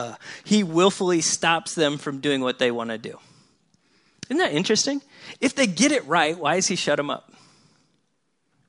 he willfully stops them from doing what they want to do. Isn't that interesting? If they get it right, why is he shut them up?